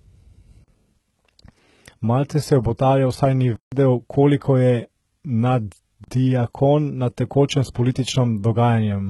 Malce se je obotavljal, saj ni vedel, koliko je naddiakon na tekočem s političnim dogajanjem.